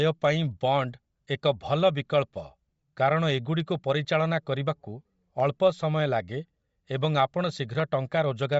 ଆୟ ପାଇଁ 'ବଣ୍ଡ୍' ଏକ ଭଲ ବିକଳ୍ପ କାରଣ ଏଗୁଡ଼ିକୁ ପରିଚାଳନା କରିବାକୁ ଅଳ୍ପ ସମୟ ଲାଗେ ଏବଂ ଆପଣ ଶୀଘ୍ର ଟଙ୍କା ରୋଜଗାର